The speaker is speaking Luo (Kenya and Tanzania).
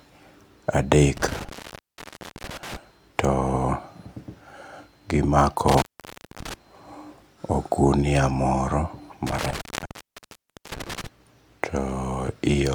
adek to gimako ogunia moro to